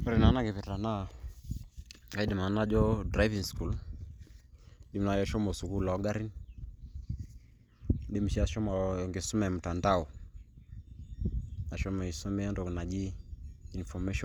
Ore na ena kipirta naa, kaidim nanu najo driving school. Idim nai ashomo sukuul ogarrin. Idim si ashomo enkisuma emtandao. Ashomo aisumia entoki naji Information